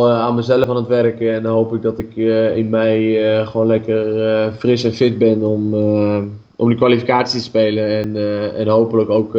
aan mezelf aan het werken en dan hoop ik dat ik in mei gewoon lekker fris en fit ben om, ehm, om die kwalificatie te spelen en, eh, en hopelijk ook,